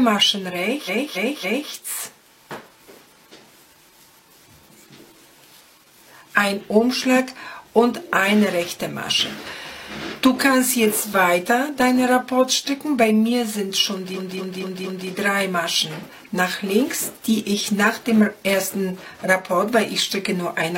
Maschen rechts ein Umschlag und eine rechte Masche. Du kannst jetzt weiter deine Rapport stricken. Bei mir sind schon die drei Maschen nach links, die ich nach dem ersten Rapport, weil ich stricke nur ein